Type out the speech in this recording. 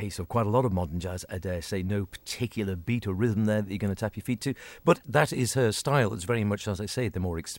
case of quite a lot of modern jazz, I dare say. No particular beat or rhythm there that you're going to tap your feet to. But that is her style. It's very much, as I say, the more